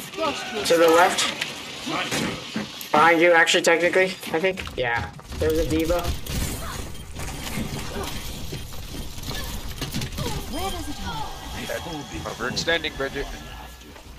To the left. Behind you, actually, technically, I think. Yeah. There's a D.Va. Overextending, Brigitte.